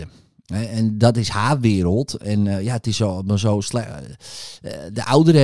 en dat is haar wereld. En eh, ja, het is allemaal zo slecht. Eh, de ouderen